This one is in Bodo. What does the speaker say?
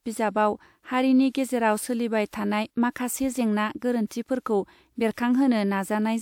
बिजाबाव हारिनि गेजेराव सोलिबाय थानाय माखासे जेंना गोरोन्थिफोरखौ बेरखांहोनो नाजानाय